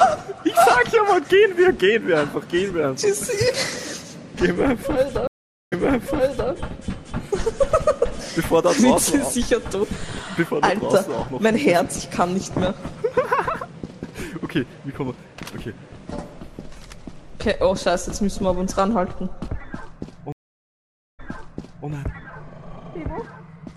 Ich sag ja mal, gehen wir, gehen wir einfach, gehen wir einfach. Tschüssi. Gehen wir einfach. Alter. Bevor da draußen. sicher du. Bevor da Alter, draußen auch noch. Mein Herz, ich kann nicht mehr. Okay, wie kommen wir? Okay. Okay, oh scheiße, jetzt müssen wir auf uns ranhalten. Oh nein. Sebo?